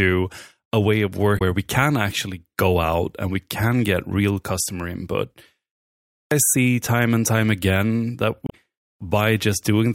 to a way of working where we can actually go out and we can get real customer input I see time and time again that by just doing